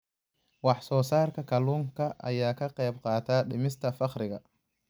Wax soo saarka kalluunka ayaa ka qayb qaata dhimista faqriga.